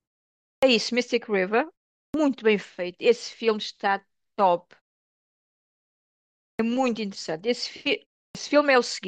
É isso, Mystic River. Muito bem feito. Esse filme está top. É muito interessante. Esse, fi- esse filme é o